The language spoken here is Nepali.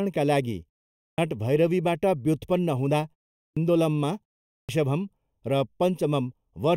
लागि, नटभैरवीबाट व्युत्पन्न हुँदा हिन्दोलममा ऋषभम र पन्चमम